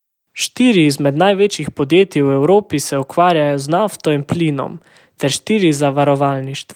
Štiri izmed največjih podjetij v Evropi se ukvarjajo z nafto in plinom, ter štiri z zavarovalništvom.